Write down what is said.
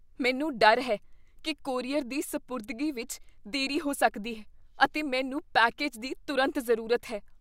ਮੈਨੂੰ ਡਰ ਹੈ ਕੀ ਕੋਰੀਅਰ ਦੀ ਸਪੁਰਦਗੀ ਵਿੱਚ ਦੇਰੀ ਹੋ ਸਕਦੀ ਹੈ, ਅਤੇ ਮੈਨੂੰ ਪੈਕੇਜ ਦੀ ਤੁਰੰਤ ਜ਼ਰੂਰਤ ਹੈ।